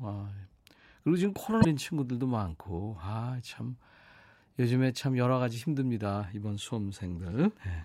아. 그리고 지금 코로나 걸린 친구들도 많고 아 참 요즘에 참 여러 가지 힘듭니다. 이번 수험생들. 예.